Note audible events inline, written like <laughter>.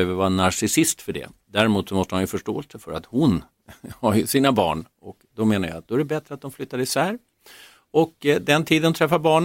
behöver vara narcissist för det. Däremot så måste han ju förståelse för att hon <laughs> har ju sina barn och då menar jag att då är det bättre att de flyttar isär. Och eh, den tiden träffar barnen